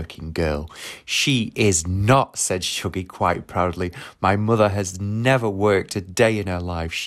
working girl. She is not, said Shuggie quite proudly. My mother has never worked a day in her life. She's